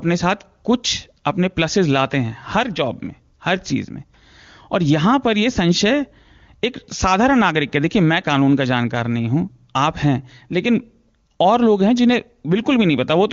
अपने साथ कुछ अपने प्लसेस लाते हैं हर जॉब में हर चीज़ में और यहाँ पर ये संशय एक साधारण नागरिक के देखिए मैं कानून का जानकार नहीं हूँ आप हैं लेकिन और लोग हैं जिन्हें बिल्कुल भी नहीं पता वो